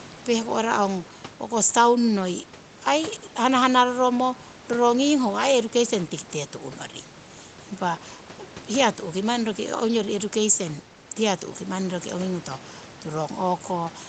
kúmmo hia túki education kori turong impah